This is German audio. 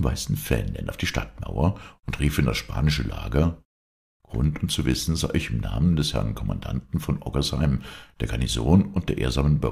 weißen Fähnlein auf die Stadtmauer und rief in das spanische Lager, Grund und zu wissen sei ich im Namen des Herrn Kommandanten von Oggersheim, der Garnison und der ehrsamen